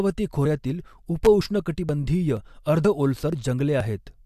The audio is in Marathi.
इंद्रावती खोऱ्यातील उप उष्णकटिबंधीय, अर्ध ओलसर जंगले आहेत.